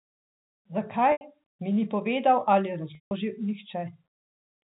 Zakaj, mi ni povedal ali razložil nihče.